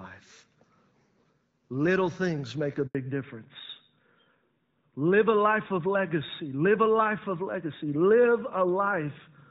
life. Little things make a big difference. Live a life of legacy. Live a life of legacy. Live a life